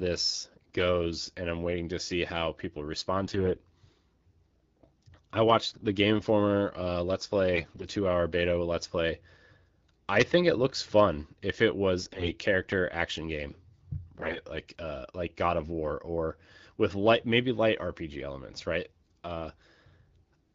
this goes, and I'm waiting to see how people respond to it. I watched the Game Informer uh, Let's Play, the two hour beta Let's Play. I think it looks fun if it was a character action game, right? Like uh, like God of War or with light maybe light RPG elements, right? Uh,